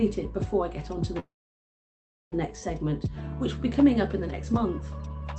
it before I get on to the next segment, which will be coming up in the next month.